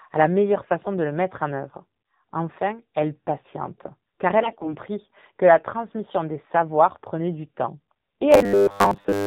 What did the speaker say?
à la meilleure façon de le mettre en œuvre. Enfin, elle patiente, car elle a compris que la transmission des savoirs prenait du temps. Et elle le prend, ce